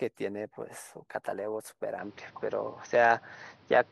que tiene pues un catálogo súper amplio, pero o sea, ya